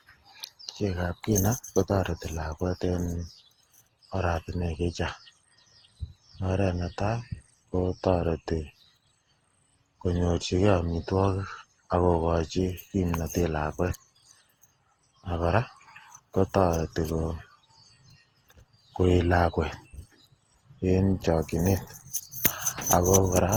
Chekab kina kotoreti lakwet eng oratunwek che chang oret netai ko toreti konyorchingei amitwokik akokochin kimnotet lakwet akora kotoreti koet lakwet eng chokchinet ako kora